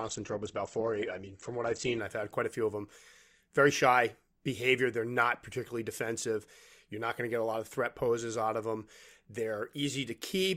Monocentropus balfouri. I mean, from what I've seen, I've had quite a few of them. Very shy, behavior. They're not particularly defensive. You're not going to get a lot of threat poses out of them. They're easy to keep.